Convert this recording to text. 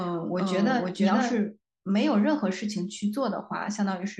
嗯、呃我觉得你要是没有任何事情去做的话，相当于